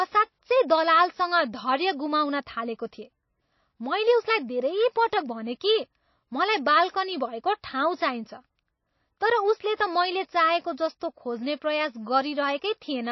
साँच्चै दलालसँग धैर्य गुमाउन थालेको थिएँ। मैले उसलाई धेरै पटक भनेँ कि मलाई बाल्कनी भएको ठाउँ चाहिन्छ। तर उसले त मैले चाहेको जस्तो खोज्ने प्रयास गरिरहेकै थिएन